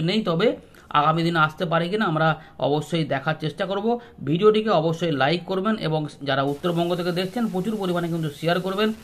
নেই তবে আগামী দিনে আসতে পারে কিনা আমরা অবশ্যই দেখার চেষ্টা করব ভিডিওটিকে অবশ্যই লাইক করবেন এবং যারা উত্তরবঙ্গ থেকে দেখছেন প্রচুর পরিমাণে কিন্তু শেয়ার করবেন